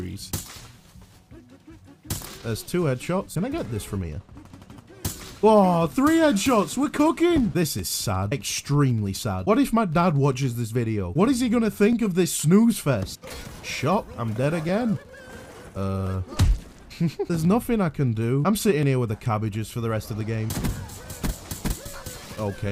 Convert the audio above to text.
series. There's two headshots. Can I get this from here? Oh, three headshots. We're cooking. This is sad. Extremely sad. What if my dad watches this video? What is he going to think of this snooze fest? Shot. I'm dead again. Uh... There's nothing I can do. I'm sitting here with the cabbages for the rest of the game. Okay